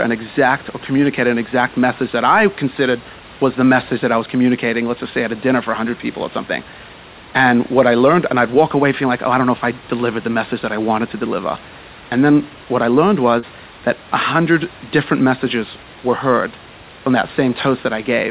an exact or communicate an exact message that I considered was the message that I was communicating. Let's just say at a dinner for 100 people or something. And what I learned, and I'd walk away feeling like, oh, I don't know if I delivered the message that I wanted to deliver. And then what I learned was that 100 different messages were heard from that same toast that I gave.